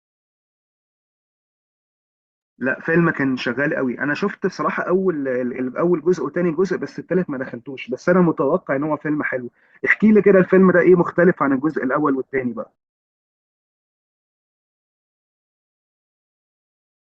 لا فيلم كان شغال قوي انا شفت صراحه اول ال- ال- اول جزء وتاني جزء بس التالت ما دخلتوش بس انا متوقع ان هو فيلم حلو احكي لي كده الفيلم ده ايه مختلف عن الجزء الاول والتاني بقى